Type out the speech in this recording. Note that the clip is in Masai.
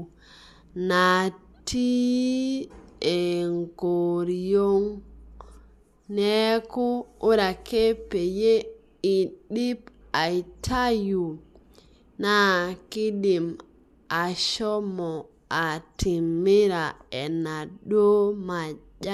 natii enkoriong neaku ore ake pidim aitau na kidim ashomo atimira enaduo majani